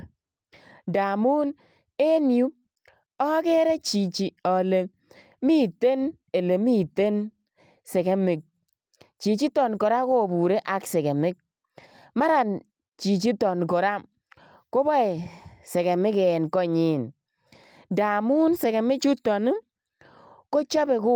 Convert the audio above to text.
ndamun en yu okere chichi ole miten elemiten sekemik, chichiton koraa kobure ak sekemik maran chichiton koraa koboe sekemik en konyin ndamun sekemichuton kochobe